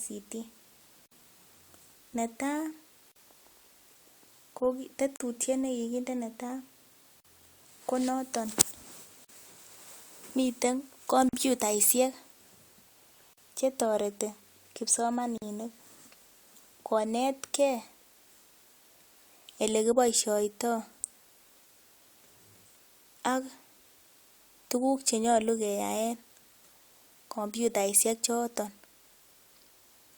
Technology netaa ko tetutyet nekikinde netaa ko noton miten komputaisiek chetoreti kipsomaninik konetgee elekiboisiotoo ak tuguk chenyolu keyaen komputaisiek choton.